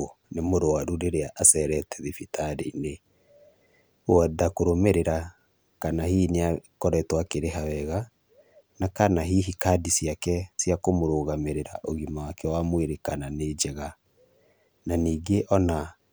nĩ mũrwarũ rĩrĩa acerete thibitarĩ-inĩ, kũhota kũrũmĩrĩra kana hihi nĩ akoretwo akĩrĩha wega, na kana hihi kandi ciake cia kũmũrũgamĩrĩra ũgima wake ma mwĩrĩ kana nĩ njega, na ningĩ ona